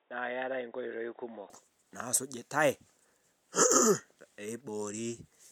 naa keetae inkoitoi kumok naasujitae peiboori